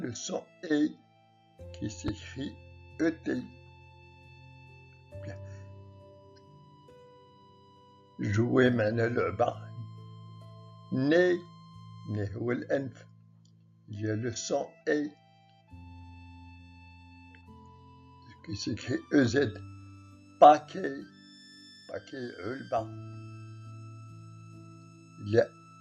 le son E qui s'écrit ET. Jouer maintenant Né, né ou l'enf. Il y a le son E. qui s'écrit EZ Paquet, Paquet Ulban. Il y a